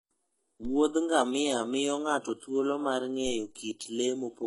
Wuoth ngamia miyo ng'ato thuolo mar ng'eyo kit le mopogore